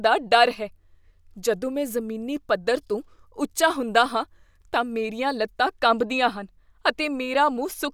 ਦਾ ਡਰ ਹੈ। ਜਦੋਂ ਮੈਂ ਜ਼ਮੀਨੀ ਪੱਧਰ ਤੋਂ ਉੱਚਾ ਹੁੰਦਾ ਹਾਂ ਤਾਂ ਮੇਰੀਆਂ ਲੱਤਾਂ ਕੰਬਦੀਆਂ ਹਨ, ਅਤੇ ਮੇਰਾ ਮੂੰਹ ਸੁੱਕ